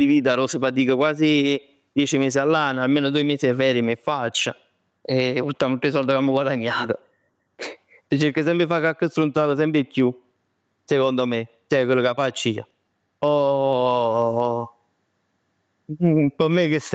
vita arò s' fatica quasi dieci mesi all'anno, almeno due mesi 'e ferie m' 'e facc. E buttamm tutt 'e sord ch' amm guadagnat. S' cerc semp 'e fa cocc strunzat semp 'e chiù, secondo me. Ceh chell 'ca facc ij. Poj p'me chest